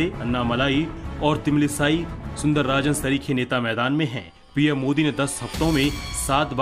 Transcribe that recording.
अन्ना मलाई और तिमलिसाई सुंदर राजन सरीखे नेता मैदान में है पीएम मोदी ने दस हफ्तों में सात